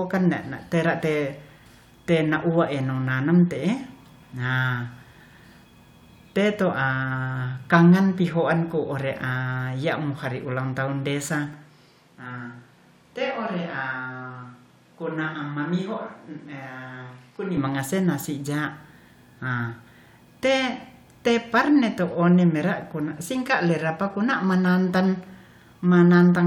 woken tera te tena uwa eno nanam te'e teto a kangen pihoan ko ore aya mo hari ulang tahun desa te ore a kuna ang mamimo kuni mangase nasi ja te tepar ne to one merakuna singka lerapa kuna manantan menantang